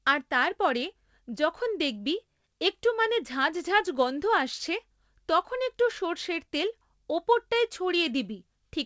আর তারপরে যখন দেখবি একটু মানে ঝাঁঝ ঝাঁঝ গন্ধ আসছে তখন একটু সরষের তেল ওপরটায় ছড়িয়ে দিবি ঠিক